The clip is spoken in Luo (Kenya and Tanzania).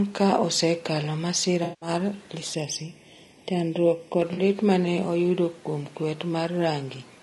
ka osekalo masira mar lisasi, chandruok kod lit mane oyudo kuom kwet mar rangi